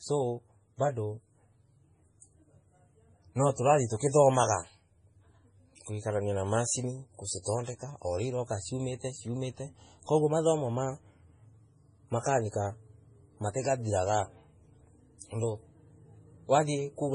koguo noturathie tukithomaga guikarania na machine, gucithendeka oohuria ciroka ciumite koguo mathamo ma makanika matithiraga tondu wathii kuga